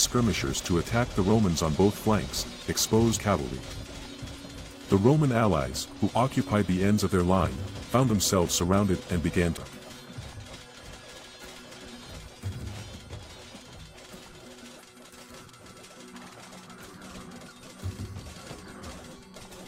skirmishers to attack the Romans on both flanks, exposed cavalry. The Roman allies, who occupied the ends of their line, found themselves surrounded and began to